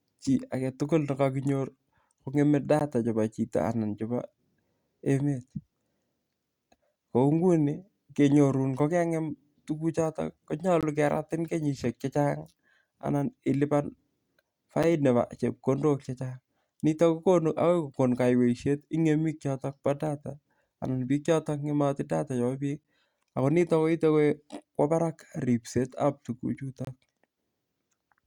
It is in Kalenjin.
chi age tugul nekakonyor kong'emei data chebo chito anan chebo emet kou nguni ngenyorun kokeng'em tukuchoto konyolu keratin kenyishek chechang' anan ilipan fine nebo chepkondok chechang' noto kokonu akoi kokonu kaiweishet ing' ng'emik chotok bo data anan biik chotok ng'emotei data chebo biik ako nitok koitei kwo barak ripsetab tukuchutok